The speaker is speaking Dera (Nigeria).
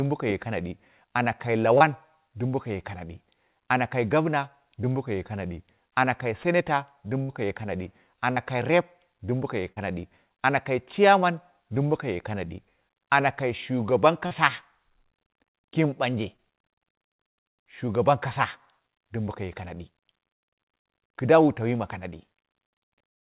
bikaye kanadi, ana kai lawan dim bokaye kanadi, ana kai gomna dwu bokaye kanadi ana kai senata ɗun bokaye kanadi ana ka pen duw bokaye kanadi ana kai chairman dɨm bokaye kanadi, ana kai shugaban kasu him ɓauji, shugaban kasa dɨm bokaye kanadi, kɨda wutauyi ma kanadi,